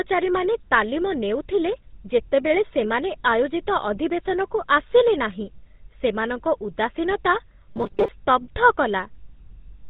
କର୍ମଚାରୀମାନେ ତାଲିମ ନେଉଥିଲେ, ଯେତେବେଳେ ସେମାନେ ଆୟୋଜିତ ଅଧିବେଶନକୁ ଆସିଲେ ନାହିଁ, ସେମାନଙ୍କ ଉଦାସୀନତା ମୋତେ ସ୍ତବ୍ଧ କଲା।